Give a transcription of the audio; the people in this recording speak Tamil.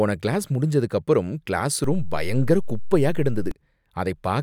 போன கிளாஸ் முடிஞ்சதுக்கப்புறம் கிளாஸ்ரூம் பயங்கர குப்பையா கிடந்தது, அத